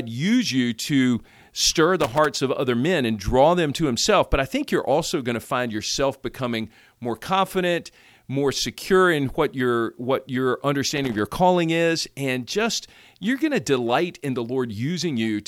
use you to stir the hearts of other men and draw them to Himself. But I think you're also going to find yourself becoming more confident more secure in what your what your understanding of your calling is and just you're going to delight in the Lord using you